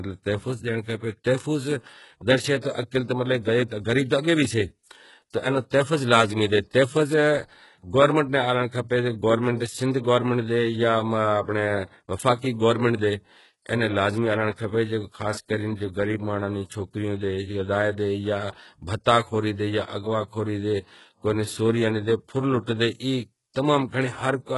تحفظ ڈینڑ کھپے، اقلیت ناں تحفظ آلنڑ کھپے ہندو مسلمان